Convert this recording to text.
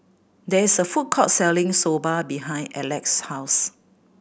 there is a food court selling Soba behind Alec's house